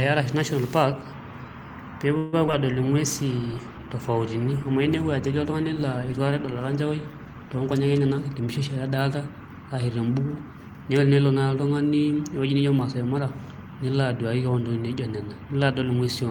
arashu National park pee epuo apuo aadol nguesi tofautini amu inepu ajo etii oltung'ani laa itu akata edol orkancahaoi too nkonyek enyenak te mpisha oshiake edalta ashu te mbuku neeku tenelo naai oltung'ani ewueji nijio Maasai Mara nilo aduaki keon ntokitin nijio nena, nilo adol nguesi